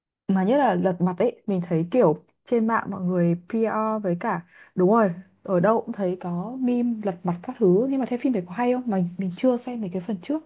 mà nhất là lật mặt ấy, mình thấy kiểu trên mạng mọi người PR với cả đúng rồi, ở đâu cũng thấy có meme lật mặt các thứ, nhưng mà thế phim đấy có hay không? Mà mình chưa xem mấy cái phần trước